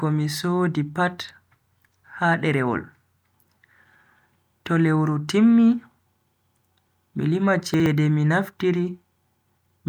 komi sodi pat ha derewol, to lewru timmi mi lima cede mi naftiri